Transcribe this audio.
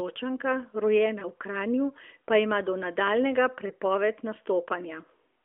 rojena v Kranju, pa ima do nadaljnjega prepoved nastopanja.